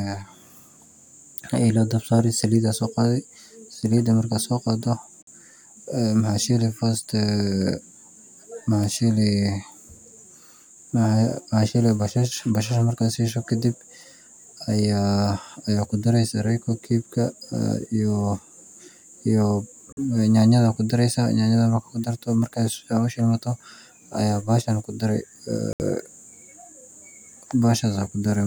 ela dabsari saalit marka saoqatoh maxa sheeli basasha marka sheeshoh kadib Aya kudireysah reco cubes iyo nyantha kudireysah marka hossha Aya bahashan kudari